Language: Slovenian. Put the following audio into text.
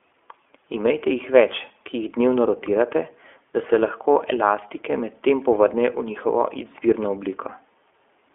Imejte jih več, ki jih dnevno rotirate, da se lahko elastike medtem povrnejo v njihovo izvirno obliko.